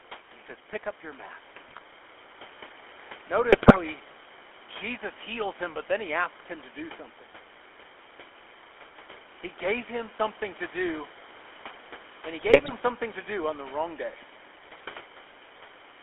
And he says, pick up your mat. Notice how he, Jesus heals him, but then he asks him to do something. He gave him something to do, and he gave him something to do on the wrong day.